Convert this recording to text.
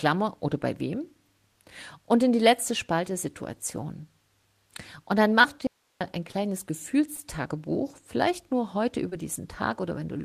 Klammer oder bei wem und in die letzte Spalte Situation. Und dann mach dir mal ein kleines Gefühlstagebuch, vielleicht nur heute über diesen Tag oder wenn du